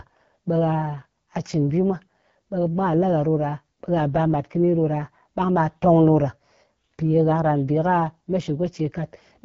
Ɓe gha cɨn bi mwa. Mwa la gha ɗo ɗa, ko gha ɓa màt kɨni ɗo ɗa, ɓang ɓa tong ɗo ɗa. Mpì ye gha kàràn be ka me shɨ go ce kat.